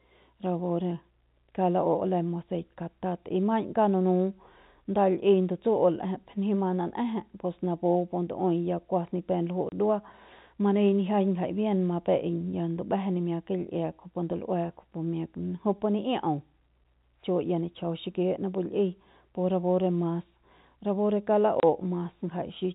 rapu re kauk la'u lem baseik katat y maiñ kauk nunu nda l'i ndutsu'ul l'eje pima nan'eje pus napu kupu ndu'ui ya kuas ni pep luju'u dua mani nijiaiñ jai bien mape'eiñ ya ndumbeje nimia kil'ie kujupu ndul'ue kujupu miak kujupu ni'ia'au chu ya nichjau xiki napu l'i pu rapu re mas rapu re kauk la'u mas ngjai